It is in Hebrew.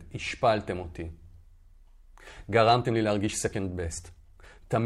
השפלתם אותי. גרמתם לי להרגיש second best.